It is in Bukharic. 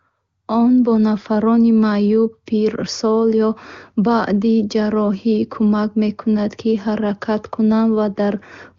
Он ба нафарони маъюб пирсол ё баъди ҷарроҳӣ кӯмак мекунад ки ҳаракат кунанд ва дар